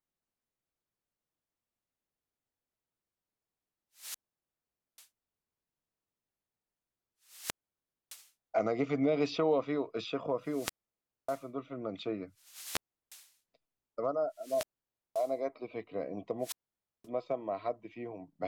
انا جه في دماغي الشيخ وفيق الشيخ وفيق ان دول في المنشية طب انا جات لي فكره انت مثلا مع حد فيهم